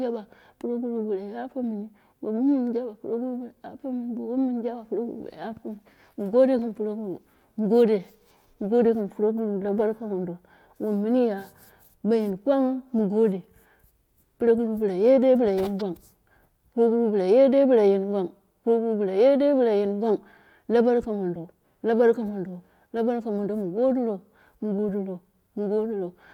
jaba proguru bila yape mini, wo mi ya proguru bik yapemini, proguru yape mu gode gɨn proguru, mu gode gɨn proguru la barka mondi, wum mionya mi gwang mu gode, proguru ye dai bila ye gwang proguru yede bila ye gwang, proguru yedai bila ye gwang, la barka mondo la barka mondo, la barka mondo la barka mondo, la barka mondo, mu godiro, mu godiro, mu godiro,